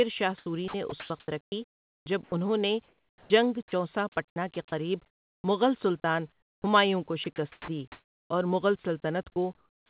شاہ سوری نے اس وقت رکھی جب انہوں نے جنگ چونسا پٹنا کے قریب مغل سلطان ہمایوں کو شکست دی اور مغل سلطنت کو